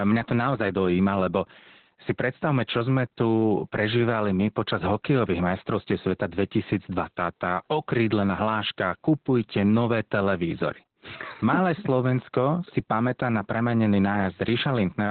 mňa to naozaj dojíma, lebo si predstavme, čo sme tu prežívali my počas hokejových majstrovstiev sveta 2002. Tá, tá okrídlená hláška, kupujte nové televízory. Malé Slovensko si pamätá na premenený nájazd Ríša Lindnera